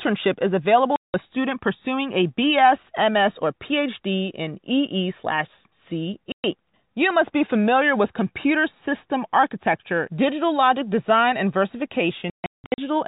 internship is available a student pursuing a BS, MS, or PhD in EE/CE. You must be familiar with computer system architecture, digital logic design and verification, and digital